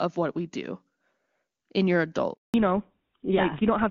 of what we do in your adult, you know? Yeah. Like, you don't have